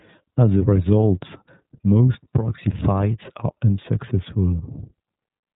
As a result, most proxy fights are unsuccessful.